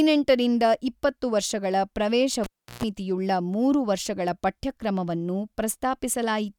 ಹದಿನೆಂಟರಿಂದ ಇಪ್ಪತ್ತು ವರ್ಷಗಳ ಪ್ರವೇಶ ವಯೋಮಿತಿಯುಳ್ಳ ಮೂರು ವರ್ಷಗಳ ಪಠ್ಯಕ್ರಮವನ್ನು ಪ್ರಸ್ತಾಪಿಸಲಾಯಿತು.